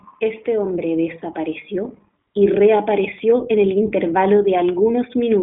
Este hombre desapareció y reapareció en el intervalo de algunos